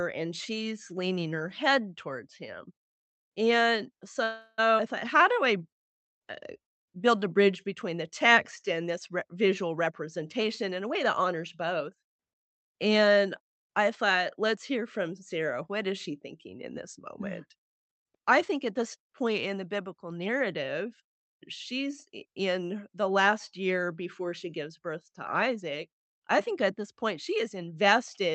and she's leaning her head towards him. And so I thought, how do I uh, build a bridge between the text and this re- visual representation in a way that honors both. And I thought, let's hear from Sarah. What is she thinking in this mm. moment? I think at this point in the biblical narrative, she's in the last year before she gives birth to Isaac. I think at this point, she is invested